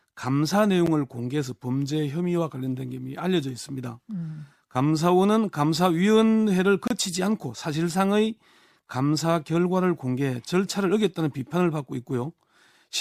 감사 내용을 공개해서 범죄 혐의와 관련된 게 알려져 있습니다. 음. 감사원은 감사위원회를 거치지 않고 사실상의 감사 결과를 공개해 절차를 어겼다는 비판을 받고 있고요.